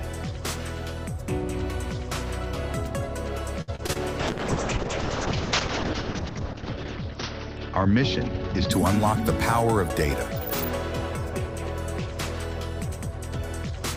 Our mission is to unlock the power of data.